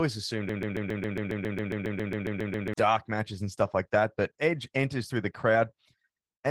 always assumed it dark matches and stuff like that. But Edge enters through the crowd.